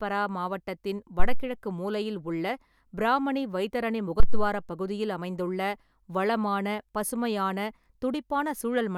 மாவட்டத்தின் வடகிழக்கு மூலையில் உள்ள பிராம்மணி-வைதரணி முகத்துவாரப் பகுதியில் அமைந்துள்ள வளமான, பசுமையான, துடிப்பான சூழல்